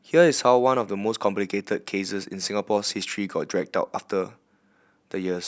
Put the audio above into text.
here is how one of the most complicated cases in Singapore's history got dragged out the years